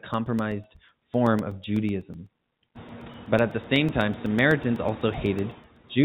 compromised form of Judaism. But at the same time, Samaritans also hated Jews